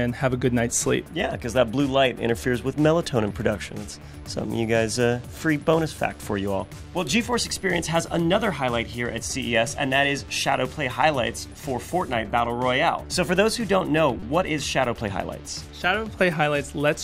have a good night's sleep. Yeah, because that blue light interferes with melatonin production. It's something you guys, uh, free bonus fact for you all. Well, GeForce Experience has another highlight here at CES, and that is Shadowplay highlights for Fortnite Battle Royale. So for those who don't know, what is Shadowplay highlights? Shadowplay highlights lets